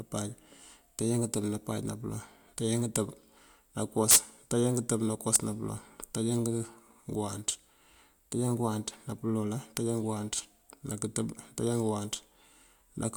páaj, ngёntáajá ngёtёb ná páaj ná pёloŋ, ngёntáajá ngёtёb ná kёwas, ngёntáajá ngёtёb ná kёwas ná pёloŋ, ngёntáajá ngёwáanţ, ngёntáajá ngёwáanţ ná pёloolan, ngёntáajá ngёwáanţ ná kёtёb, ngёntáajá ngёwáanţ ná